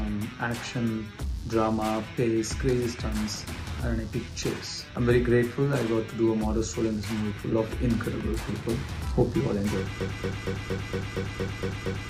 um, action, drama, pace, crazy stunts, and an epic chase. I'm very grateful I got to do a modest role in this movie full of incredible people. Hope you all enjoyed